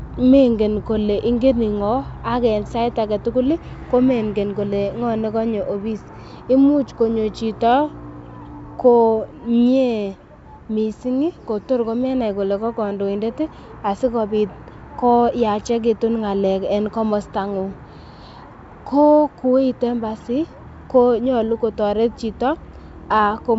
mengen kole ingeniin ng'o ak en sait age tugul komenge kole ng'o ne konyo office imuch konyo chito komiee mising kotor komenai ile ko kondoindet asikobit koyachegitun ng'alek en komostang'ung. Ko Kuwait Embassy ko nyolu kotoret chito